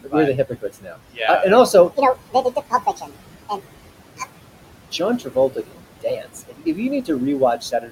But, we're the hypocrites now. Yeah, uh, and also, you know, they the Pulp Fiction, and um, John Travolta can dance. If, if you need to rewatch Saturday